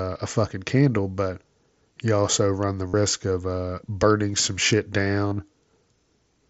uh, a fucking candle, but you also run the risk of uh, burning some shit down